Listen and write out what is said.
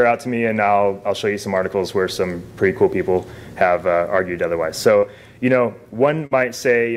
out to me, and I'll, I'll show you some articles where some pretty cool people have uh, argued otherwise. So, you know, one might say